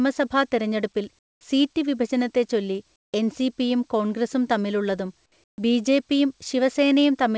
നിയമസഭാ തിരഞ്ഞെടുപ്പിൽ സീറ്റ് വിഭജനത്തെച്ചൊല്ലി എൻസിപിയും കോൺഗ്രസും തമ്മിലുള്ളതും ബിജെപിയും ശിവസേനയും